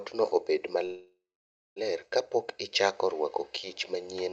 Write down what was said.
odno obed maler kapok ichako rwako kich manyien